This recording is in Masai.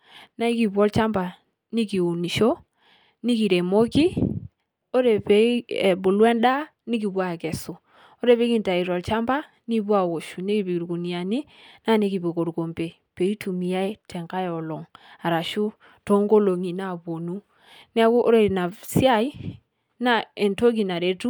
naa ekipuo olchamba nikiunisho, nikiremoki ore pee ebulu endaaa nikipeu aikesu, ore pee kintayu tolchamba nikipuo aaoshu nikipik ilkuniani naa nikipik olkombe pee eitumiyai tenkae olong arashu too nkolongi naapuonu, neeku ore ina siai naa entoki naretu